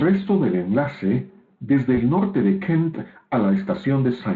resto del enlace, desde el norte de Kent a la estación de